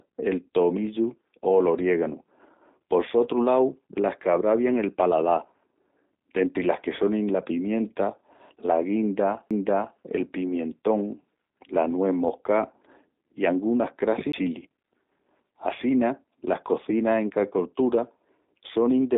el tomillu o l'oriéganu, por sotru lau las que abravian el paladal, dentri las que sonin la pimienta, la guinda, el pimientón, la nues moscá i angunas crassis chilis. Assina, las cozinas en ca coltura sonin